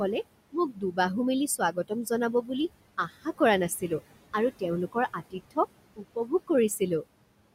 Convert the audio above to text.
মোক দুবাহু মেলি স্বাগতম জনাব বুলি আশা কৰা নাছিলোঁ আৰু তেওঁলোকৰ আতিথ্য উপভোগ কৰিছিলোঁ৷